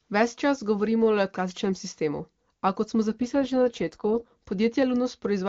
Ves čas govorimo le o klasičnem sistemu, a, kot smo zapisali že na začetku, podjetje Lunos proizvaja